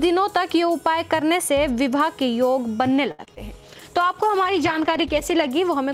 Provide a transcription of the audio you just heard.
दिनों तक ये उपाय करने से विवाह के योग बनने लगते हैं तो आपको हमारी जानकारी कैसी लगी वो हमें